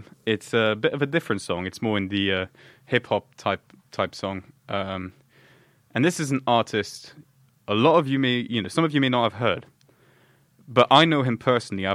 it's a bit of a different song. It's more in the uh, hip hop type type song. Um, and this is an artist a lot of you may, you know, some of you may not have heard. But I know him personally. I've